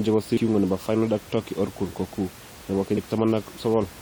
kosir Kiungo nebo Fayenoord ak Turkey Orkun Kokcu, nebo kenyisiek 19.